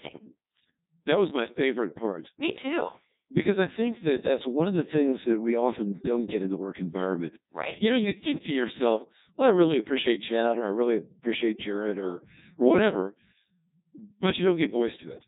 amazing. That was my favorite part. Me too. Because I think that that's one of the things that we often don't get in the work environment. Right. You know, you think to yourself, well, I really appreciate Chad or I really appreciate Jared or or whatever, but you don't give voice to it.